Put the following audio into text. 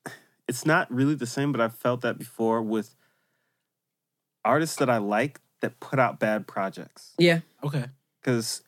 it's not really the same, but I've felt that before with artists that I like that put out bad projects. Yeah. Okay. Because